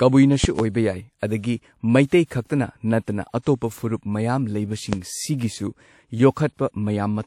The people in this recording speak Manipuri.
ꯀꯕꯨꯏꯅꯁꯨ ꯑꯣꯏꯕ ꯌꯥꯏ ꯑꯗꯒꯤ ꯃꯩꯇꯩꯈꯛꯇꯅ ꯅꯠꯇꯅ ꯑꯇꯣꯞꯄ ꯐꯨꯔꯨꯞ ꯃꯌꯥꯝ ꯂꯩꯕꯁꯤꯡ ꯁꯤꯒꯤꯁꯨ ꯌꯣꯈꯠꯄ ꯃꯌꯥꯝ